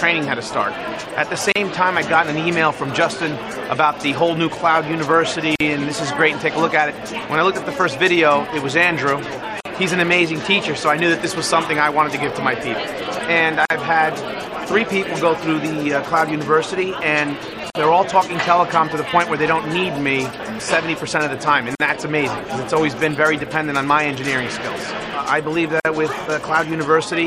training had to start. At the same time, I got an email from Justin about the whole new cloud university, and this is great, and take a look at it. When I looked at the first video, it was Andrew. He's an amazing teacher, so I knew that this was something I wanted to give to my people. And I've had three people go through the uh, Cloud University, and they're all talking telecom to the point where they don't need me 70% of the time, and that's amazing, because it's always been very dependent on my engineering skills. I believe that with uh, Cloud University,